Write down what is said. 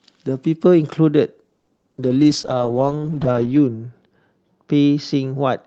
the people included in the list are Wang Dayuan Phay Seng Whatt